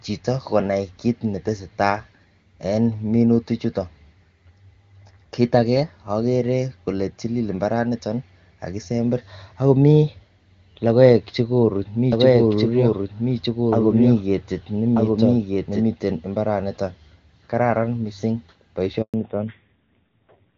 Chito konai kit netesetai en minutik chuton kit age agere Kole till imbaret niton ako kakisember akomi logoek chekokirurio akomiten ketit nemiten imbaraniton kararan mising baishoniton